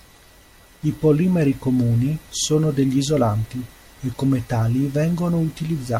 I polimeri comuni sono degli isolanti e come tali vengono utilizzati.